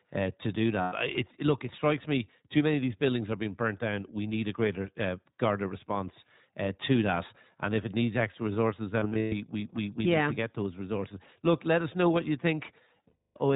uh, to do that. I, it, look, it strikes me too many of these buildings are being burnt down. We need a greater uh, Garda response uh, to that. And if it needs extra resources, then maybe we we, we yeah. need to get those resources. Look, let us know what you think.